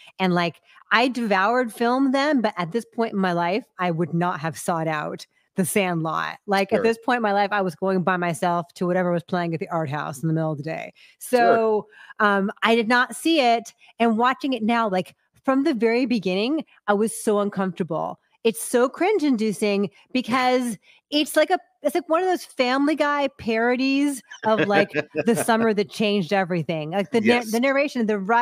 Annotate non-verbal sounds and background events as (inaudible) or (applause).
and like I devoured film then, but at this point in my life, I would not have sought out the Sandlot. Like sure. at this point in my life, I was going by myself to whatever was playing at the art house in the middle of the day. So sure. um, I did not see it. And watching it now, like from the very beginning, I was so uncomfortable. It's so cringe inducing because it's like a it's like one of those Family Guy parodies of like the (laughs) summer that changed everything. Like the yes. na- the narration, the